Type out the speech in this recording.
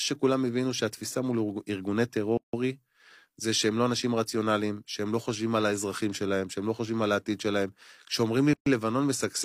שכולם הבינו שהתפיסה מול ארגוני טרורי, זה שהם לא אנשים רציונליים, שהם לא חושבים על האזרחים שלהם, שהם לא חושבים על העתיד שלהם. כשאומרים לי לבנון משגשגת,